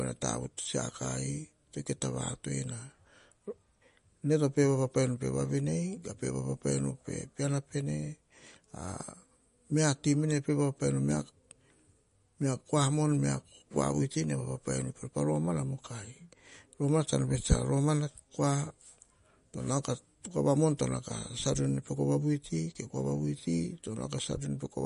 onoto ene pome tsiako to kita vatoi na ene to pe vapapai enu pe vainei, e piama pene mia kua mon, mia kua vuiti nene pe vapapai enu. Romana mukai romana tsom vets kua va mon to sarium ene pe kua va vuiti. Ka kua va vuiti to sarium ene pe kua vavuiti. Ka kua va to sarium ene pe kua